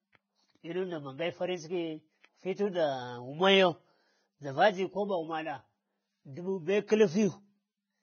inu nda magai farin ciki fiti unda wuma yo, dzava dzi koɓa wuma ɗa, dəmuŋ be kələf yu